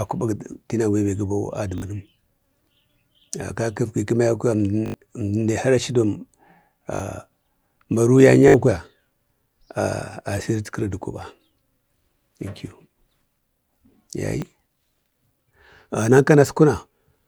kuɓak tenau bembe gəbama dəmanu. Kaka əgri kəma yau na əmdən bembe achi maruyan yau kwaya, asiritkəri də kuɓa. Dan naskuna,